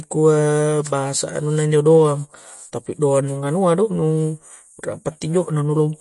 dikua' pasa' anuna injo' doang', tapi doang' nu nganu'a do nu' ra'bati njo' na nu'